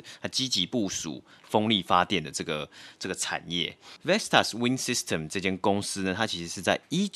它积极部署。风力发电的这个这个产业，Vestas Wind System 这间公司呢，它其实是在一